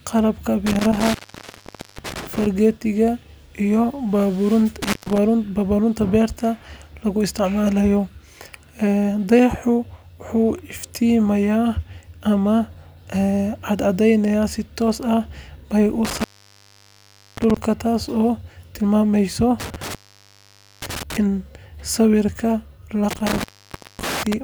qalabka feelketha iyo babaronta beerta lagu isticmalayo deyaxoobwaxu iftimaya amah cadacdeynaya si toos ay u taaso timirta sawirka laqa